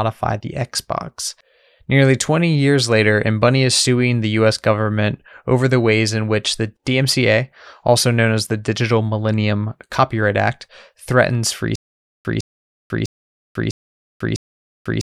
modify the Xbox. Nearly 20 years later, and Bunny is suing the US government over the ways in which the DMCA, also known as the Digital Millennium Copyright Act, threatens free